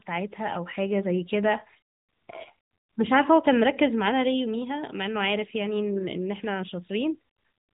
بتاعتها أو حاجة زي كده مش عارفة هو كان مركز معانا ليه يوميها مع إنه عارف يعني إن إن إحنا شاطرين